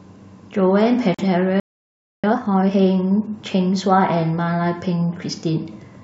Joan Pereira Ha Heng Cheng Swa and Mak Lai Peng Christine